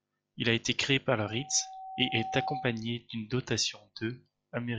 Il a été créé par le Ritz, et est accompagné d'une dotation de